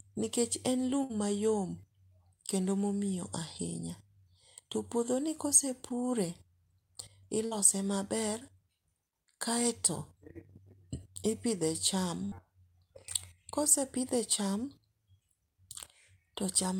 nikech en lum mayom, kendo momiyo ahinya, to puothoni ka osepure, ilose maber kaeto ipithe cham, kose pithe e cham to cham